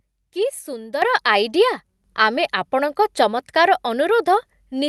କି ସୁନ୍ଦର ଆଇଡିଆ! ଆମେ ଆପଣଙ୍କ ଚମତ୍କାର ଅନୁରୋଧ